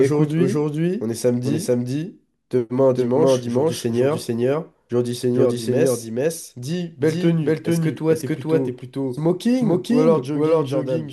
écoute, aujourd'hui, on est samedi, demain dimanche, jour du Seigneur. Jour du Seigneur dit messe, dit belle tenue. Est-ce que toi, t'es plutôt smoking ou alors jogging,